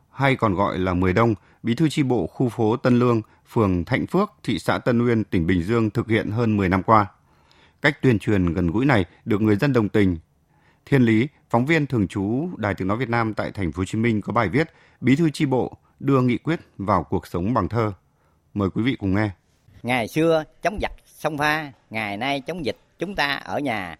hay còn gọi là Mười Đông, bí thư chi bộ khu phố Tân Lương, phường Thạnh Phước, thị xã Tân Uyên, tỉnh Bình Dương thực hiện hơn 10 năm qua. Cách tuyên truyền gần gũi này được người dân đồng tình. Thiên Lý, phóng viên thường trú Đài Tiếng nói Việt Nam tại thành phố Hồ Chí Minh có bài viết Bí thư chi bộ đưa nghị quyết vào cuộc sống bằng thơ. Mời quý vị cùng nghe. Ngày xưa chống giặc sông pha ngày nay chống dịch chúng ta ở nhà